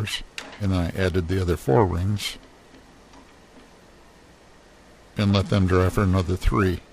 hours and then I added the other four rings and let them dry for another three